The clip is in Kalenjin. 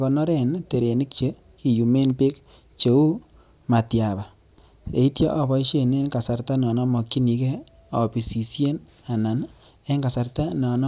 agonoren terenik che kiyumen beek cheu matiaba. Ye ityo aboishen en kasarta non amokinige abisishen anan en kasarta non